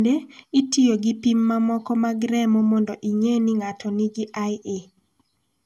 itiyo gi pim mamoko mag remo mondo ing�e ni ng�ato nigi IE.